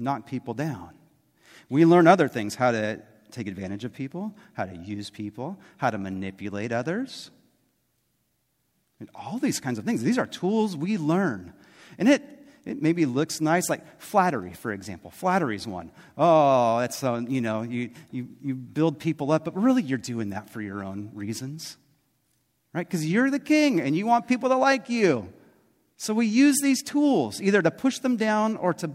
knock people down. We learn other things how to take advantage of people, how to use people, how to manipulate others. And all these kinds of things. These are tools we learn. And it, it maybe looks nice, like flattery, for example. Flattery is one. Oh, that's you know, you, you, you build people up, but really you're doing that for your own reasons, right? Because you're the king and you want people to like you. So we use these tools either to push them down or to